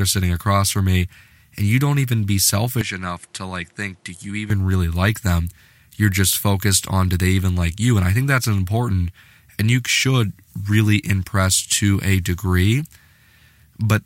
sitting across from me. And you don't even be selfish enough to like think, do you even really like them? You're just focused on, do they even like you? And I think that's important. And you should really impress to a degree. But